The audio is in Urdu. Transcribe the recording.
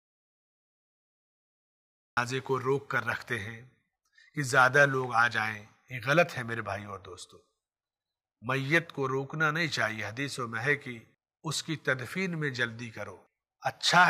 جنازے جنازے کو روک کر رکھتے ہیں کہ زیادہ لوگ آ جائیں یہ غلط ہے میرے بھائی اور دوستو میت کو روکنا نہیں چاہیے حدیث و کی اس کی تدفین میں جلدی کرو اچھا